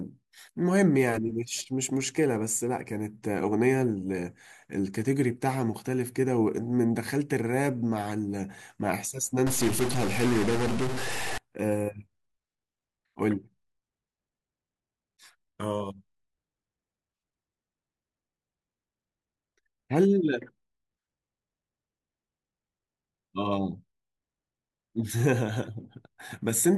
المهم يعني مش مش مشكلة بس لأ كانت أغنية ال- الكاتيجوري بتاعها مختلف كده ومن دخلت الراب مع ال... مع إحساس نانسي وصوتها الحلو ده برضو أه قولي اه هل اه بس انت